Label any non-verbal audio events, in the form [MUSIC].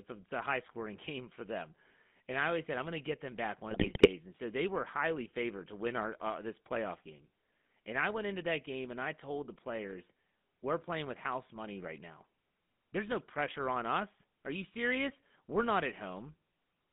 That's a, it's a high scoring [LAUGHS] game for them. And I always said, I'm going to get them back one of these days. And so they were highly favored to win our uh, this playoff game. And I went into that game and I told the players, we're playing with house money right now. There's no pressure on us. Are you serious? We're not at home.